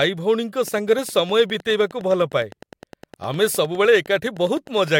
ଭାଇଭଉଣୀଙ୍କ ସାଙ୍ଗରେ ସମୟ ବିତେଇବାକୁ ଭଲପାଏ । ଆମେ ସବୁବେଳେ ଏକାଠି ବହୁତ ମଜା